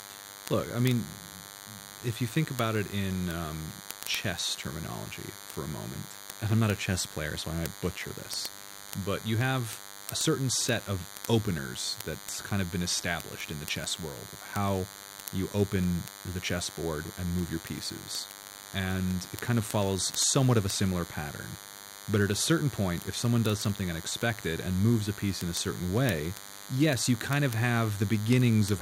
Look, I mean, if you think about it in um, chess terminology for a moment, and I'm not a chess player, so I might butcher this, but you have a certain set of openers that's kind of been established in the chess world of how you open the chessboard and move your pieces. And it kind of follows somewhat of a similar pattern. But at a certain point, if someone does something unexpected and moves a piece in a certain way, yes, you kind of have the beginnings of